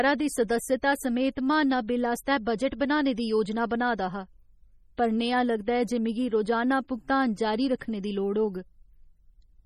दी सदस्यता समेत महाना बिल आस्तै बजट बनाने दी योजना बनाऽ दा हा, पर नेहा लगदा ऐ जे मिगी रोजाना भुगतान जारी रक्खने दी लोड़ होग।